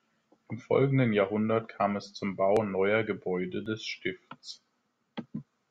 Im folgenden Jahrhundert kam es zum Bau neuer Gebäude des Stifts.